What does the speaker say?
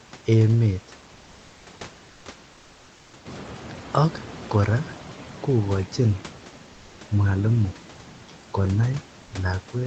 emet, ak kora kogochi mwalimu konai lakweet